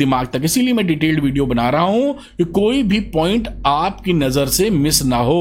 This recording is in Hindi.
दिमाग तक इसीलिए मैं डिटेल्ड वीडियो बना रहा हूं कि कोई भी पॉइंट आपकी नज़र से मिस ना हो